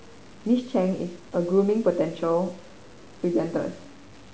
Miss Chang is a grooming potential presenters